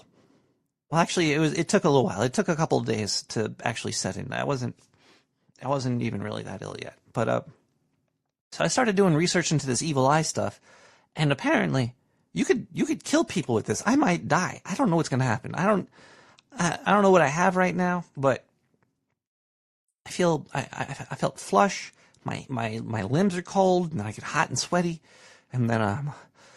Well, actually, it was, it took a little while. It took a couple days to actually set in. I wasn't, I wasn't even really that ill yet. But, uh, so I started doing research into this evil eye stuff. And apparently, you could, you could kill people with this. I might die. I don't know what's going to happen. I don't, I, I don't know what I have right now, but I feel I, I, I felt flush. My my my limbs are cold, and I get hot and sweaty, and then um,